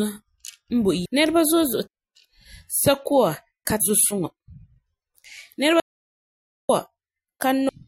n boi nɛreba zo'e zo'e Sakua ka zusuŋɔ. Nɛreba ka